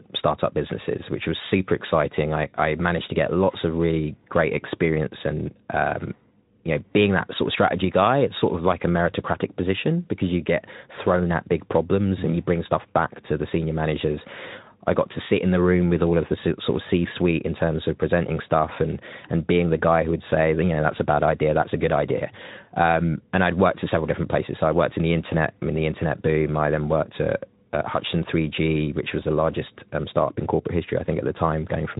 startup businesses, which was super exciting. I, I managed to get lots of really great experience and um, you know, being that sort of strategy guy, it's sort of like a meritocratic position because you get thrown at big problems and mm-hmm. you bring stuff back to the senior managers. I got to sit in the room with all of the sort of C-suite in terms of presenting stuff and and being the guy who would say, you know, that's a bad idea, that's a good idea. Um, and I'd worked at several different places. So I worked in the internet, in the internet boom. I then worked at uh, Hutchinson 3G, which was the largest um, startup in corporate history, I think, at the time, going from